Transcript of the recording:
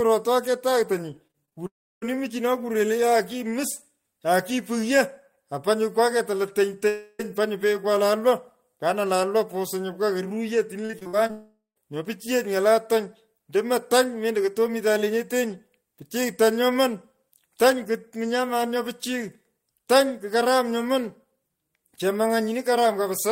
kotoroto oketaitanyi kurelei weni. muchino kureloi aa kimus aa kipighyo kopa nyo kwaketa lo tanytany tany pa nyu peynekwa lolwas. Pkana lalwa nyu. pusu pka kuruyo otini le kiwanja. Mnyo pichiyech ny’ala tany. Ndomio tuny mendo kutomitan lenyetenyi pichiy tany nyoman. Tany ku mnyamayan nyo pichiy. tany ku karam nyomani chemuny’any nyini karam kabisa.